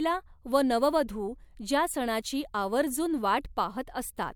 व नववधू ज्या सणाची आवर्जून वाट पाहत असतात.